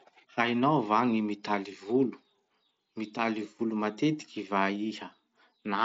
Hainao va gny mitaly volo? Mitaly volo matetiky va iha na